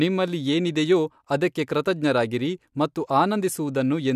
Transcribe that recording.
ನಿಮ್ಮಲ್ಲಿ ಏನಿದೆಯೊ ಅದಕ್ಕೆ ಕೃತಜ್ಞರಾಗಿರಿ ಮತ್ತು ಆನಂದಿಸುವುದನ್ನು